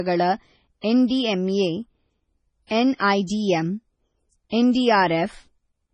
NDMA, NIDM, NDRF,